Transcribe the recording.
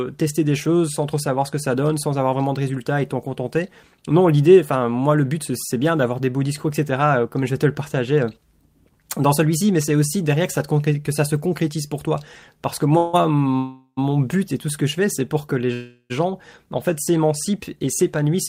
tester des choses sans trop savoir ce que ça donne, sans avoir vraiment de résultats et t'en contenter. Non, l'idée, enfin, moi, le but, c'est bien d'avoir des beaux discours, etc., euh, comme je vais te le partager. Euh, dans celui-ci, mais c'est aussi derrière que ça, que ça se concrétise pour toi. Parce que moi, mon but et tout ce que je fais, c'est pour que les gens, en fait, s'émancipent et s'épanouissent